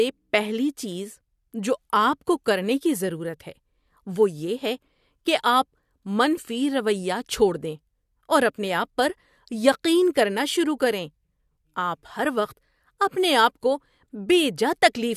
پہلی چیز جو آپ کو کرنے کی ضرورت ہے وہ یہ ہے کہ آپ منفی رویہ چھوڑ دیں اور اپنے آپ پر یقین کرنا شروع کریں۔ آپ ہر وقت اپنے آپ کو بیجا تکلیف